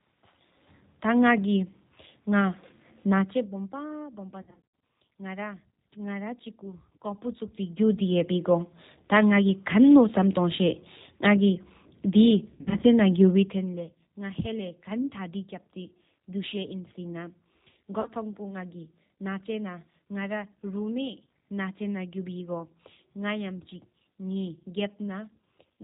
སྨན་པ་སྡོམ་སྦག་གཡུ་གུ་འབེད་ཕུད་ཁལ་ཕུད་ཧེ་ཁ།